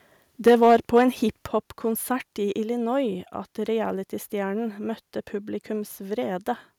Det var på en hiphop-konsert i Illinois at realitystjernen møtte publikums vrede.